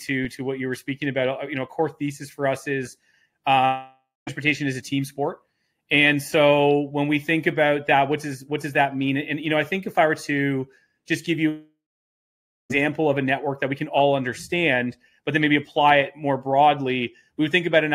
to to what you were speaking about, uh, you know, a core thesis for us is, um, transportation is a team sport, and so when we think about that, what does what does that mean? And you know, I think if I were to just give you example of a network that we can all understand, but then maybe apply it more broadly, we would think about an